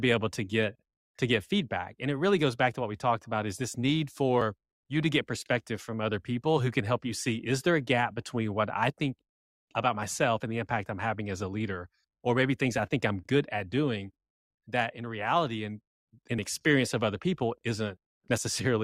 be able to get to get feedback. And it really goes back to what we talked about: is this need for you to get perspective from other people who can help you see is there a gap between what I think about myself and the impact I'm having as a leader, or maybe things I think I'm good at doing that in reality and in experience of other people isn't necessarily